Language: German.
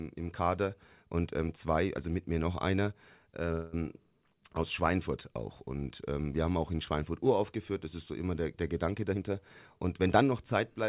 im Kader und ähm, zwei, also mit mir noch einer. Ähm, aus Schweinfurt auch. Und ähm, wir haben auch in Schweinfurt uraufgeführt, das ist so immer der, der Gedanke dahinter. Und wenn dann noch Zeit bleibt,